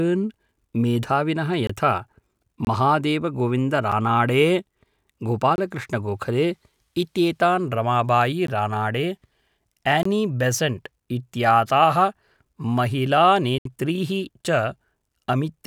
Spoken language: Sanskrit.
मेधाविनः यथा महादेवगोविन्दरानाडे, गोपालकृष्णगोखले, इत्येतान् रमाबायी रानाडे, एनी बेजन्त् इत्याताः महिलानेत्रीः च